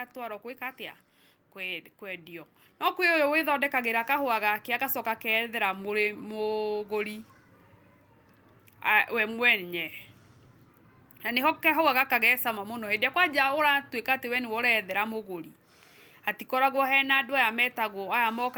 gagatwaro gwĩka atĩa? kwendio. No kwĩ ũyũ wĩthondekagĩra kahũa gake agacoka akeyethera mũgũri we mwene. Na nĩho kahũa gaka ge cama mũno, hĩndĩ ĩrĩa kwanja ũratuĩka atĩ we nĩwe ũreyethera mũgũri, hatikoragwo he na andũ aya metagwo aya mokaga